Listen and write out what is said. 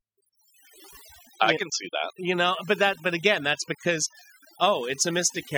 I you, can see that. You know, but that, but again, that's because, oh, it's a mystic